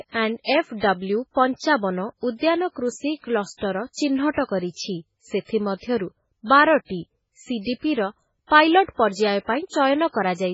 And FW. ପଞ୍ଚାବନ ଉଦ୍ୟାନ କୃଷି କ୍ଲଷ୍ଟର ଚିହ୍ନଟ କରିଛି, ସେଥି ମଧ୍ୟରୁ ବାରଟି ସି.ଡି.ପି.ର ପାଇଲଟ୍ ପର୍ଯ୍ୟାୟ ପାଇଁ ଚୟନ କରାଯାଇଛି